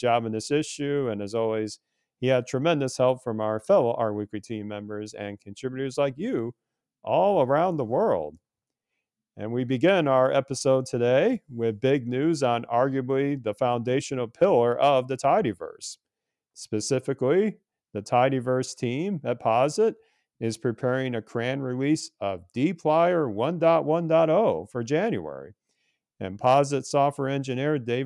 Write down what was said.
job in this issue, and as always, he had tremendous help from our fellow R Weekly team members and contributors like you all around the world. And we begin our episode today with big news on arguably the foundational pillar of the Tidyverse. Specifically, the Tidyverse team at Posit is preparing a CRAN release of dplyr 1.1.0 for January. And Posit software engineer Davis